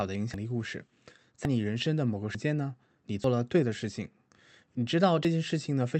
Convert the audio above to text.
的影响力故事。在你人生的某个时间呢，你做了对的事情，你知道这件事情呢非